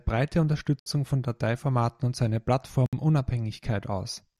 breite Unterstützung von Dateiformaten und seine Plattformunabhängigkeit aus.